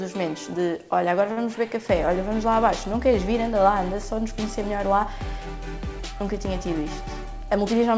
os momentos, de olha, agora vamos beber café, olha, vamos lá abaixo, não queres vir, anda lá, anda só nos conhecer melhor lá. Nunca tinha tido isto. A Multivision é